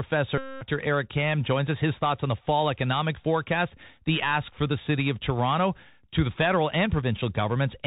professor Dr. Eric Kam joins us. His thoughts on the fall economic forecast, the ask for the city of Toronto to the federal and provincial governments,